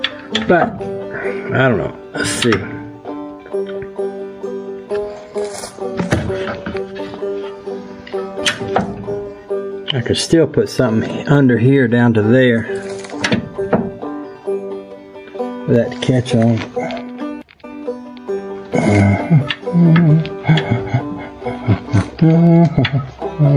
but I don't know. Let's see. could still put something under here down to there for that to catch on.